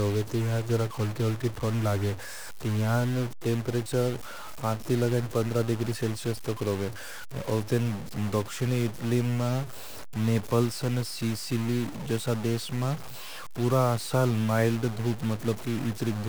रोवेते,